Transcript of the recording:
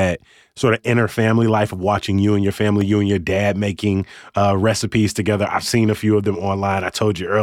that sort of inner family life of watching you and your family, you and your dad making uh, recipes together. I've seen a few of them online. I told you